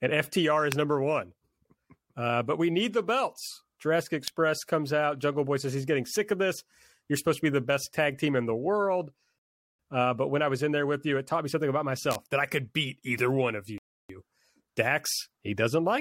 and FTR is number one. Uh, but we need the belts. Jurassic Express comes out. Jungle Boy says he's getting sick of this. You're supposed to be the best tag team in the world. Uh, but when I was in there with you, it taught me something about myself that I could beat either one of you. Dax, he doesn't like